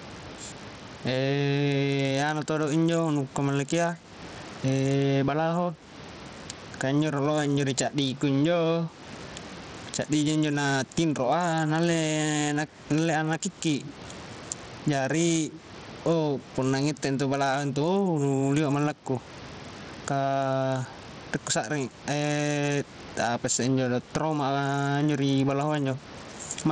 anu todo injo nu ku ka mallakia balaho ka injo rioloa injo ri caddiku injo-caddi ji ja injo na tinro a na alle-na alle a na kikki jari o punna ngitte a intu balaho o nu liba malla ku ka rie ku sakring apasse injo do rauma a injo di balahoa injo